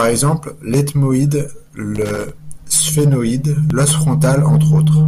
exemple l'éthmoïde, le sphénoïde, l'os frontal entre autres.